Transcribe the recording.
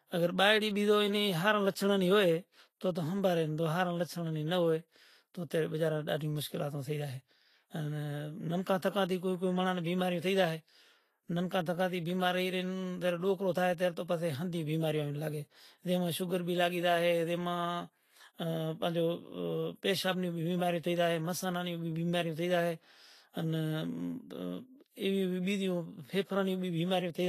بنیں، الجھن نہیں ہوئے تو گھر ماں کرودھ نہیں تھائے، زم راجا ہریچند ہتا تو راجا ہریچند راجدھانی نا مالک ہتا راجواڑے نا مالک ہتا پر گرو وچن تھیں پورنڑ ہتا تو ظاہر اے وشوامنتر پوتانیں گرو ناں کیدہو کہ تاں رو شیوک ریو ای بھگتی تو برابر کرتو پر ای کوئی کام ناں کرسے تو گرو ڈیو کیدہو کہ ماں را ششیاں ناں کوئی ایوی اہمیت نتھی زاں کو پدارتھ زڑے تو بھگتی